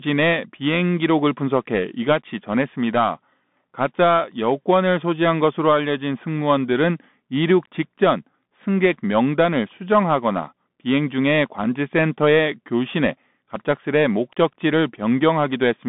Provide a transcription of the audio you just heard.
프리고진의 비행 기록을 분석해 이같이 전했습니다. 가짜 여권을 소지한 것으로 알려진 승무원들은 이륙 직전 승객 명단을 수정하거나 비행 중에 관제센터의 교신에 갑작스레 목적지를 변경하기도